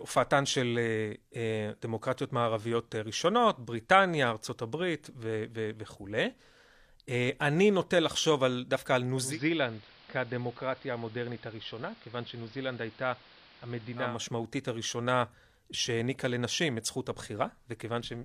הופעתן של אה, אה, דמוקרטיות מערביות אה, ראשונות, בריטניה, ארצות הברית ו- ו- וכולי. אה, אני נוטה לחשוב על, דווקא על ניו זילנד כדמוקרטיה המודרנית הראשונה, כיוון שניו זילנד הייתה המדינה המשמעותית הראשונה שהעניקה לנשים את זכות הבחירה, וכיוון